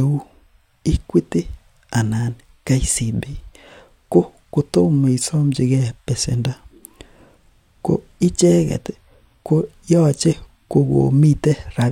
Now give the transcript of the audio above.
cheuu, equity anan kcb ko kotoma isamchike besendo koyache kokomite